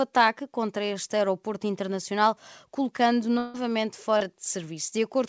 ataque contra este aeroporto internacional, colocando novamente fora de serviço. De acordo